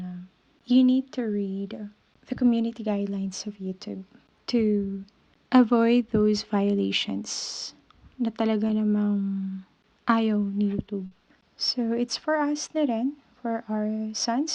na you need to read the community guidelines of YouTube to avoid those violations na talaga namang ayaw ni YouTube. So, it's for us na rin, for our sons,